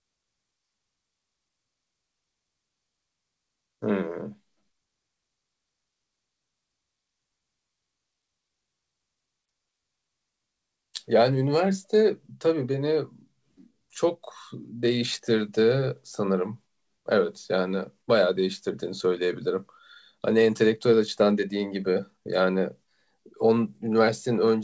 Hı. Yani üniversite tabii beni çok değiştirdi sanırım. Evet yani bayağı değiştirdiğini söyleyebilirim. Hani entelektüel açıdan dediğin gibi yani on, üniversitenin öncesi